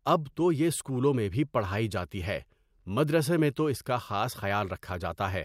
اب تو یہ اسکولوں میں بھی پڑھائی جاتی ہے، مدرسے میں تو اس کا خاص خیال رکھا جاتا ہے۔